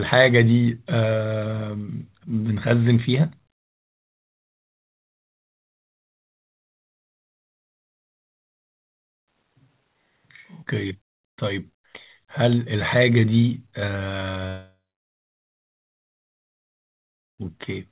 الحاجة دي آم، بنخزن فيها؟ اوكي طيب هل الحاجة دي آه، اوكي